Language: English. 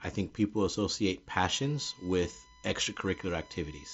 I think people associate passions with extracurricular activities.